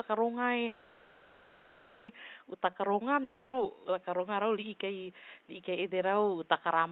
karongaee uta karongam karonga rau li'i kai li'i kai ede rau uta karamba